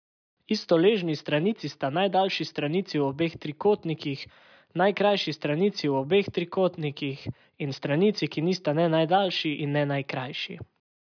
Istoležni stranici sta najdaljši stranici v obeh trikotnikih, najkrajši stranici v obeh trikotnikih in stranici, ki nista ne najdaljši in ne najkrajši.